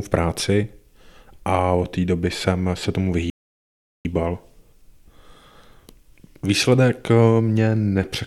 v práci a od té doby jsem se tomu vyhýbal. Výsledek eh, mě